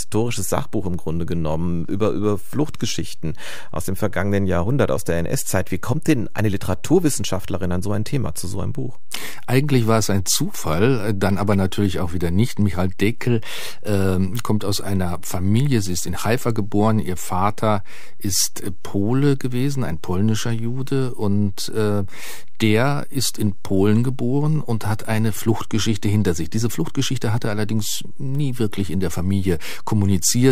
historisches Sachbuch im Grunde genommen über, über Fluchtgeschichten aus dem vergangenen Jahrhundert, aus der NS-Zeit. Wie kommt denn eine Literaturwissenschaftlerin an so ein Thema, zu so einem Buch? Eigentlich war es ein Zufall, dann aber natürlich auch wieder nicht. Michael Deckel äh, kommt aus einer Familie, sie ist in Haifa geboren, ihr Vater ist Pole gewesen, ein polnischer Jude und äh, der ist in Polen geboren und hat eine Fluchtgeschichte hinter sich. Diese Fluchtgeschichte hat er allerdings nie wirklich in der Familie kommuniziert.